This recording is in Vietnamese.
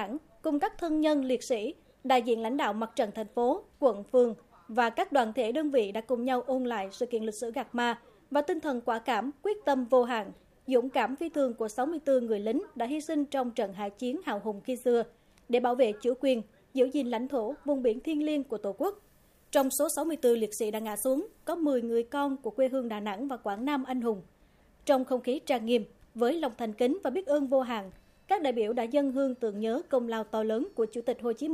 Nẵng cùng các thân nhân liệt sĩ đại diện lãnh đạo mặt trận thành phố, quận, phường và các đoàn thể đơn vị đã cùng nhau ôn lại sự kiện lịch sử gạt ma và tinh thần quả cảm, quyết tâm vô hạn, dũng cảm phi thường của 64 người lính đã hy sinh trong trận hải chiến hào hùng khi xưa để bảo vệ chủ quyền, giữ gìn lãnh thổ, vùng biển thiêng liêng của Tổ quốc. Trong số 64 liệt sĩ đã ngã xuống, có 10 người con của quê hương Đà Nẵng và Quảng Nam anh hùng. Trong không khí trang nghiêm, với lòng thành kính và biết ơn vô hạn, các đại biểu đã dân hương tưởng nhớ công lao to lớn của Chủ tịch Hồ Chí